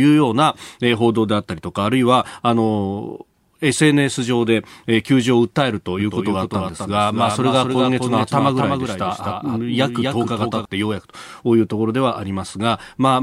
いうような、え報道であったりとか、あるいは、あの、SNS 上で、え休場を訴えるということがあったんですが、まあ、それが今月の頭ぐらいでした。約10日が経ってようやくというところではありますが、まあ、